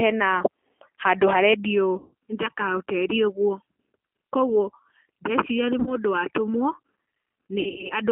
hena handũ harendio nĩ ta kahoteri ũguo. Koguo ndĩreciria nĩ mũndũ watũmwo nĩ andũ